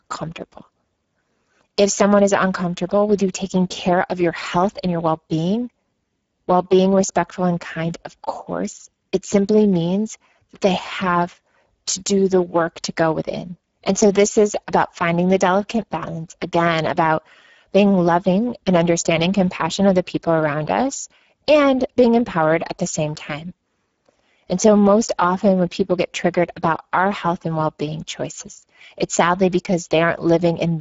comfortable. If someone is uncomfortable with you taking care of your health and your well being, while being respectful and kind, of course, it simply means that they have to do the work to go within. And so this is about finding the delicate balance, again, about being loving and understanding compassion of the people around us and being empowered at the same time. And so, most often, when people get triggered about our health and well being choices, it's sadly because they aren't living in